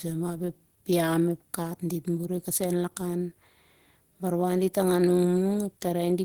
samah. Ep piam ep kat on ep boroi kasai lakan. Bar wan dit